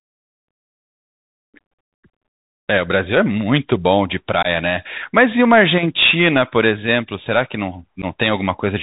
É, o Brasil é muito bom de praia, né? Mas e uma Argentina, por exemplo? Será que não, não tem alguma coisa de